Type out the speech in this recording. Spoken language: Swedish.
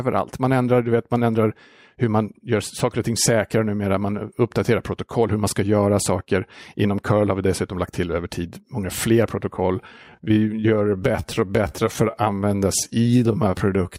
överallt. Man ändrar, du vet, man ändrar hur man gör saker och ting säkrare numera. Man uppdaterar protokoll, hur man ska göra saker. Inom curl har vi dessutom lagt till över tid många fler protokoll. Vi gör det bättre och bättre för att användas i de här produkterna,